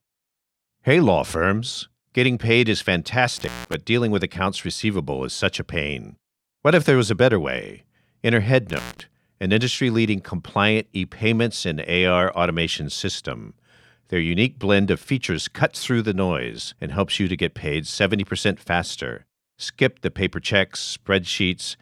Hey, law firms. Getting paid is fantastic, but dealing with accounts receivable is such a pain. What if there was a better way? Enter Headnote, an industry leading compliant e payments and AR automation system. Their unique blend of features cuts through the noise and helps you to get paid 70% faster. Skip the paper checks, spreadsheets,